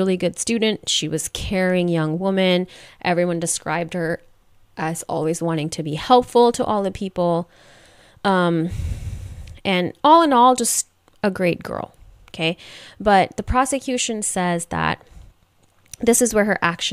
really good student. She was caring young woman. Everyone described her as always wanting to be helpful to all the people. Um, and all in all, just a great girl. Okay. But the prosecution says that this is where her actions